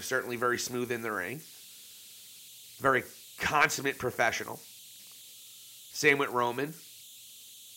is certainly very smooth in the ring, very consummate professional. Same with Roman